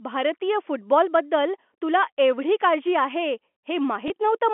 भारतीय फुटबॉलबद्दल तुला एवढी काळजी आहे हे माहित नव्हतं